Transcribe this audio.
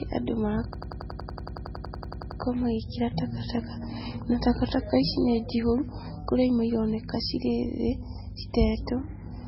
andũ marakorwo magĩkĩra takataka na takataka ici nĩ njihũru, kũrĩ imwe ĩroneka cirĩ thĩ citetwo